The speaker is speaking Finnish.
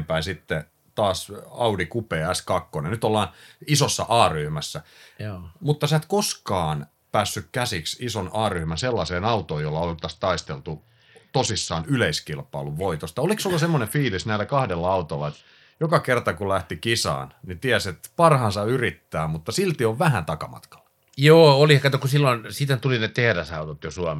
sitten taas Audi Coupe S2. Nyt ollaan isossa A-ryhmässä. Joo. Mutta sä et koskaan päässyt käsiksi ison A-ryhmän sellaiseen autoon, jolla oltaisiin taisteltu tosissaan yleiskilpailun voitosta. Oliko sulla semmoinen fiilis näillä kahdella autolla, että joka kerta kun lähti kisaan, niin tiesi, että parhaansa yrittää, mutta silti on vähän takamatkalla? Joo, oli. Kato, kun silloin, siitä tuli ne tehdasautot jo Suomeen.